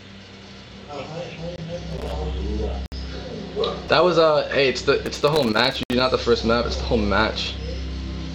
That was uh hey it's the it's the whole match, you're not the first map, it's the whole match.